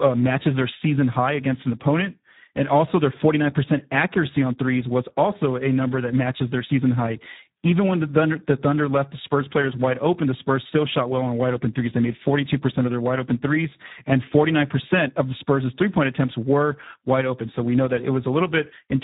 uh, matches their season high against an opponent. And also, their 49% accuracy on threes was also a number that matches their season high even when the Thunder, the Thunder left the Spurs players wide open, the Spurs still shot well on wide open threes. They made 42% of their wide open threes, and 49% of the Spurs' three point attempts were wide open. So we know that it was a little bit